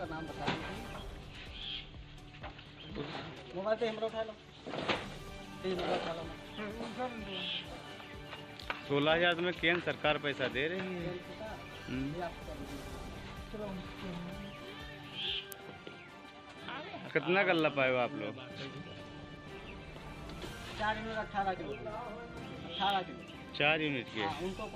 नाम बता दीजिए मोबाइल पे हमरा उठा लो तीन कैमरा उठा लो सोलह हज़ार में केंद्र सरकार पैसा दे रही है हम्म। कितना कर ला पाए हो आप लोग चार अठारह किलो अठारह किलो चार यूनिट के हाँ, उनको